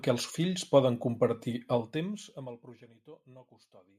què els fills poden compartir el temps amb el progenitor no custodi.